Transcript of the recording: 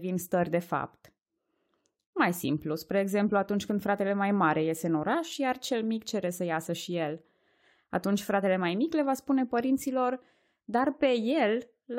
stări de fapt. Mai simplu, spre exemplu atunci când fratele mai mare iese în oraș, iar cel mic cere să iasă și el – atunci fratele mai mic le va spune părinților, dar pe el l-ai